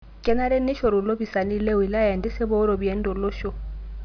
Kenare neishoru lopisaani le wilaya entisipa oo ropiyiani too loosho